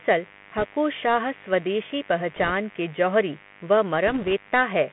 हकु शाह स्वदेशी पहचान के जौहरी, व मरमवेत्ता है